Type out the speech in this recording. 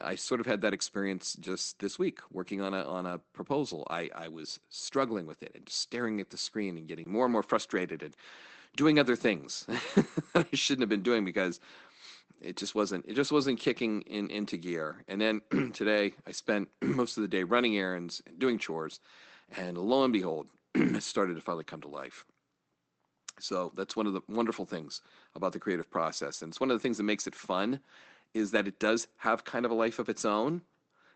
I sort of had that experience just this week working on a, on a proposal. I, I was struggling with it and staring at the screen and getting more and more frustrated and doing other things I shouldn't have been doing because it just wasn't it just wasn't kicking in into gear. And then today I spent most of the day running errands and doing chores, and lo and behold, it started to finally come to life. So that's one of the wonderful things about the creative process, and it's one of the things that makes it fun is that it does have kind of a life of its own and